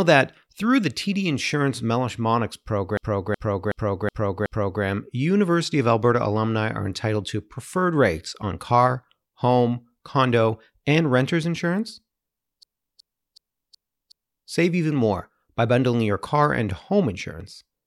that through the TD Insurance Meloche Monnex program, University of Alberta alumni are entitled to preferred rates on car, home, condo, and renter's insurance? Save even more by bundling your car and home insurance.